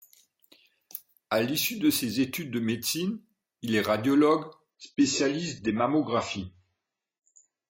À l'issue de ses études de médecine, il est radiologue spécialiste des mammographies.